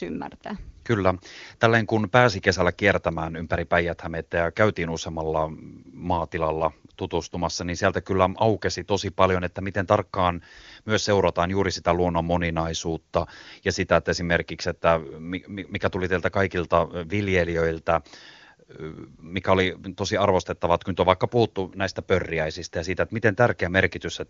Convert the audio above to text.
ymmärtää. Kyllä. Tälleen kun pääsi kesällä kiertämään ympäri päijät ja käytiin useammalla maatilalla tutustumassa, niin sieltä kyllä aukesi tosi paljon, että miten tarkkaan myös seurataan juuri sitä luonnon moninaisuutta ja sitä, että esimerkiksi, että mikä tuli teiltä kaikilta viljelijöiltä, mikä oli tosi arvostettava, että nyt on vaikka puhuttu näistä pörriäisistä ja siitä, että miten tärkeä merkitys, että